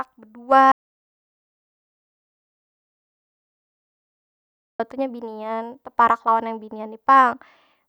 bedua, tu nya binian. Teparak lawan yang binian ni pang.